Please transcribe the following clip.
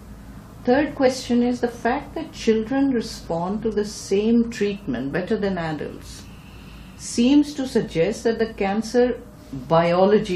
Third question is the fact that children respond to the same treatment better than adults seems to suggest that the cancer biology